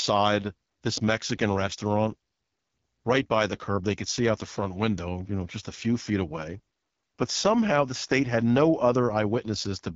inside this Mexican restaurant, right by the curb. They could see out the front window, you know, just a few feet away. But somehow the state had no other eyewitnesses to